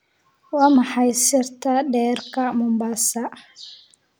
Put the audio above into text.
Waa maxay sirta dhererka Mombasa?